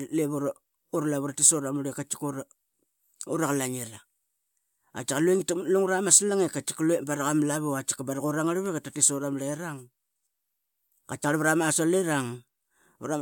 ura lavu ratit sura marlu ratit sura marlu I qatkiqa ura qlaingirang nani ngia taqmat na lunggra ma slang ip barak ma lavu qatkiqa barak ura ngarlviq ip tatit sura marlerang. Qatkiaqarl pra ma asolirang pra ma